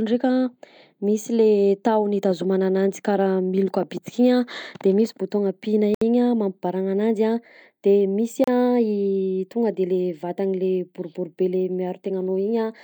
ndreka a misy le tahony itazomana ananjy karaha miloka bitika iny de misy botongna pihana iny mampibarana ananjy de misy a tonga de le vantany le boribory be le miaro tenanao iny a